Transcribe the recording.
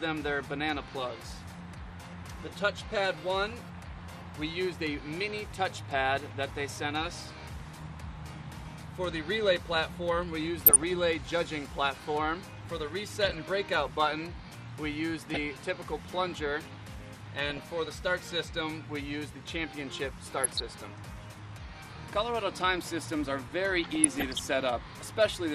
them their banana plugs. The touchpad one, we used a mini touchpad that they sent us. For the relay platform, we used the relay judging platform. For the reset and breakout button, we used the typical plunger and for the start system, we use the championship start system. Colorado time systems are very easy to set up, especially the